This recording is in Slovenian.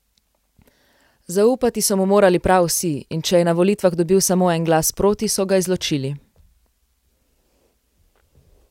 Zaupati so mu morali prav vsi, in če je na volitvah dobil samo en glas proti, so ga izločili.